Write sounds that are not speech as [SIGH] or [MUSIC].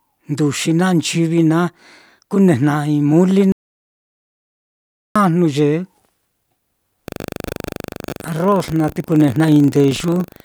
nduxi naá, nchivi naá kunejna'a i'i muli ajnu yee, [NOISE] arroz naá te kunejna'a i'i ndeyu